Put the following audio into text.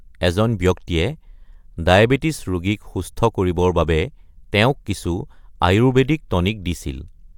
এজন ব্যক্তিয়ে ডায়বেটিছ ৰোগীক সুস্থ কৰিবৰ বাবে তেওঁক কিছু আয়ুৰ্বেদিক টনিক দিছিল।